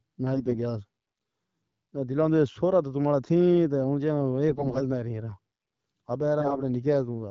نام تو گیاس دھیرے سے سو رہا تھا۔ مالتی تو انجانہ ہی کم لگ رہا تھا۔ پہلے اپنے نیچے